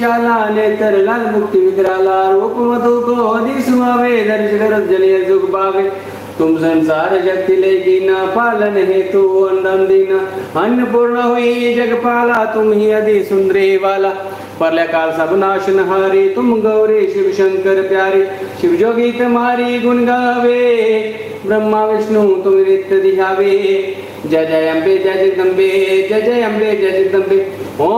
नेतर लाल मुक्ति विकराला रूप मधु को सुमावे दर्श कर जलिय जुग पावे तुम संसार शक्ति लेगी ना पालन हेतु अंदम दीना अन्नपूर्ण हुई जगपाला तुम ही अति सुंदरी वाला परले काल सब नाशन हारी तुम गौरी शिव शंकर प्यारी शिव जोगी तुम्हारी गुण गावे ब्रह्मा विष्णु तुम नृत्य दिखावे जय जय अम्बे जय जगदम्बे जय जय अम्बे जय जगदम्बे